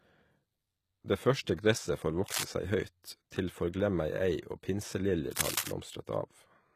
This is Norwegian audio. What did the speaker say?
Det første gresset får vokse seg høyt, til forglemmegei og pinseliljer har blomstret av.